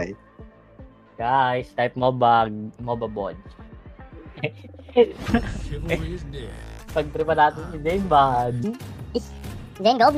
guy. Bro. Guys, type mo ba MOBA bot? Pag-tripa natin si Zane Ban. Zane, go